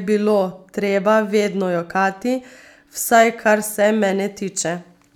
bilo treba vedno jokati, vsaj kar se mene tiče.